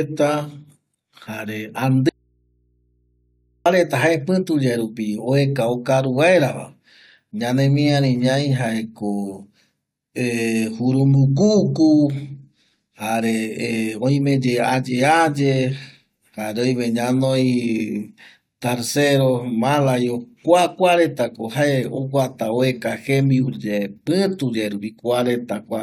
reta jare andira kua reta jae pituyae rupi oeka okaru vaerava ñanemiari ñai jaeko jurumbukuku jare oimeye aye aye jare oime ñanoi tarcero malayu kua kua retako jae oguata oeka jembiu yae pituyae rupi kua